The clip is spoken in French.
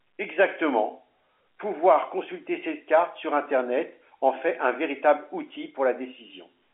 Exactement ! Pouvoir consulter cette carte sur internet en fait un véritable outil pour la décision.